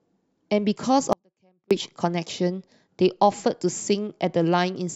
and because of Cambridge connection they offered to sing at the lying in